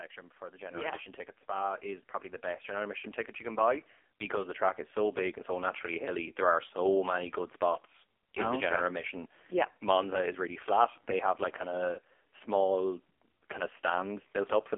spectrum for the general yeah. admission ticket. Spa is probably the best general admission ticket you can buy because the track is so big and so naturally hilly. There are so many good spots in oh, the general okay. admission. Yeah. Monza is really flat. They have like kind of small kind of stands built up for